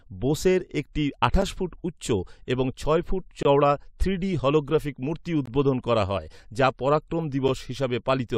বোসের একটি আঠাশ ফুট উচ্চ এবং ছয় ফুট চওড়া থ্রিডি হলোগ্রাফিক মূর্তি উদ্বোধন করা হয়, যা পরাক্রম দিবস হিসাবে পালিত